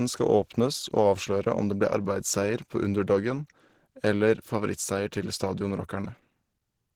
skal åpnes, og avsløre om det ble arbeidsseier på underdogen, eller favorittseier til stadionrockerne.